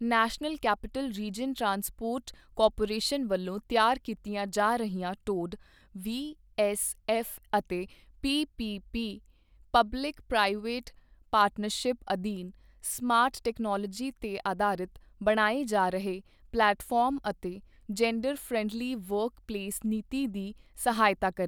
national capital region transport corporation ਵੱਲੋਂ ਤਿਆਰ ਕੀਤੀਆਂ ਜਾ ਰਹੀਆਂ ਟੌਡ, ਵੀ ਐੱਸ ਐੱਫ ਅਤੇ P P P public private partnership ਅਧੀਨ ਸਮਾਰਟ ਤਕਨਾਲੋਜੀ ਤੇ ਅਧਾਰਿਤ ਬਣਾਏ ਜਾ ਰਹੇ ਪਲੇਟਫਾਰਮ ਅਤੇ ਜੈਂਡਰ ਫਰੈਂਡਲੀ ਵਰਕ ਪਲੇਸ ਨੀਤੀ ਦੀ ਸਹਾਇਤਾ